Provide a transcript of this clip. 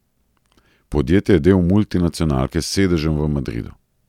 Podjetje je del multinacionalke s sedežem v Madridu.